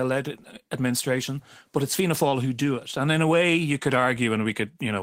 led administration, but it's Fianna Fáil who do it. And in a way, you could argue, and we could, you know,